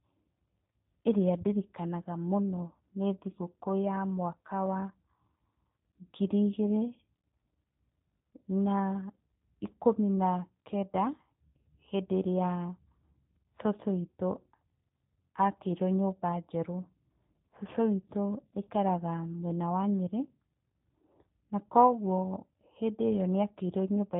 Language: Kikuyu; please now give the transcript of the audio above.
ĩrĩa ndirikanaga mũno, nĩ thigũkũ ya mwaka wa, ngiri igĩrĩ na ikumi na kenda, hĩndĩ ĩrĩa cucu witũ akĩrwo nyũmba njerũ, cũcũ witũ aikaraga mwena wa Nyĩrĩ, na kwoguo hĩndĩ ĩyo nĩ akĩirwo nyũmba